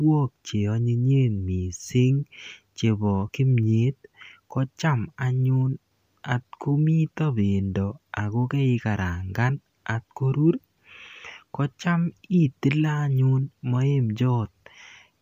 che anyinyen mising chebo kimiet ko cham anyun atkomito bendo ako kekarangan atkorur kocham itile anyun maemchot